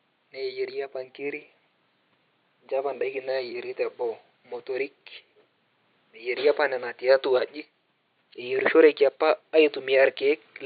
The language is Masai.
neyieri apa nkiri, ninche apa daiki nayieri teboo. Motorik, eyieri apa nena tiatua aji, eyierishoreki apa aitumia irkeek